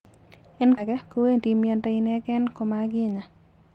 En age kowendi miondo inegen komaginya.